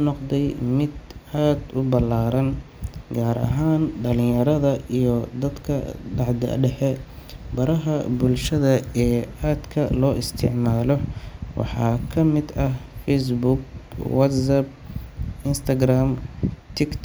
noqday mid aad u ballaaran gaar ahaan dhalinyarada iyo dadka da’da dhexe. Baraha bulshada ee aadka loo isticmaalo waxaa kamid ah Facebook, WhatsApp, Instagram, TikTok,